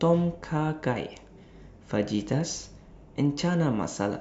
Tom Kha Gai Fajitas and Chana Masala